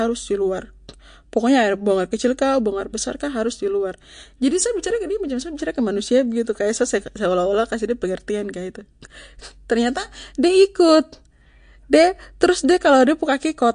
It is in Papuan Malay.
harus di luar pokonya buang air kecil kah buang air besar kah harus diluar jadi sa bicara ke dia macam sa bicara ke manusia begitu kaya sa seakan seolah olah kasih de pengertian kah itu ternyata de ikut de trus de kalo de pu kaki